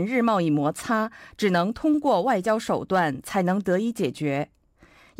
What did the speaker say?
日贸易摩擦只能通过外交手段才能得以解决。